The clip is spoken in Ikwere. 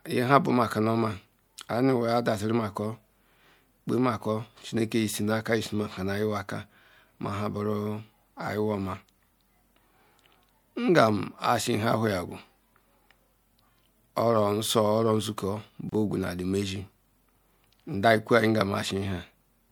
nha bumakela oma ayi buba dazim makor kpe mebo chneke yishua ya ka yi shimeko ayiwa aka rra nha ouru ayiwa oma ngerm shi ham wihergu oro nse oro inju ko borkuch nmezie ndu ukwa azihom